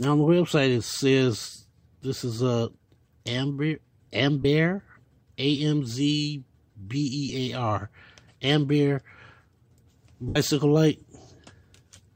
Now on the website it says this is a amber amber a M Z B E A R. Amber bicycle light.